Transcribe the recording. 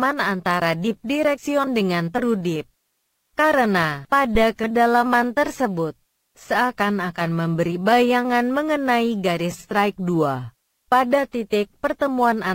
antara dip direction dengan true dip. Karena, pada kedalaman tersebut, seakan-akan memberi bayangan mengenai garis strike 2. Pada titik pertemuan